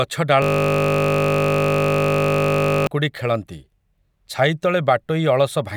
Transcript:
ଗଛ ଡାଳରେ, ଡାଳମାଙ୍କୁଡ଼ି ଖେଳନ୍ତି, ଛାଇତଳେ ବାଟୋଇ ଅଳସ